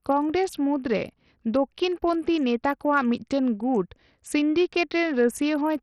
ᱠᱚᱝᱜᱨᱮᱥ ᱢᱩᱫᱨᱮ ᱫᱚᱠᱷᱤᱱᱯᱚᱱᱛᱷᱤ ᱱᱮᱛᱟ ᱠᱚᱣᱟᱜ ᱢᱤᱫᱴᱟᱝ ᱜᱩᱴ, ᱥᱤᱱᱰᱤᱠᱮᱴᱼᱨᱮᱱ ᱨᱟᱹᱥᱭᱟᱹ ᱦᱚᱸᱭ